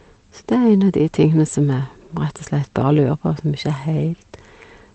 Så det er en av de tingene som vi vi rett og slett bare lurer på, som vi ikke heilt